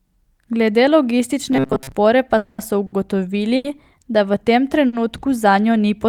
Glede logistične podpore pa so ugotovili, da v tem trenutku zanjo ni